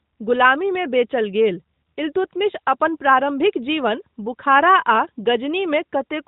गुलामीमे बेचल गेल, इल्तुतमिश अपन प्रारम्भिक जीवन बुखारा आ गजनी मे कतेको